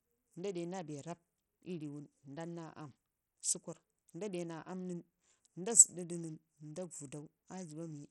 nda dina bee rrab ii riiwun dam naa aam səkurr nda de naa aam nan nda zədue nan da uədau aa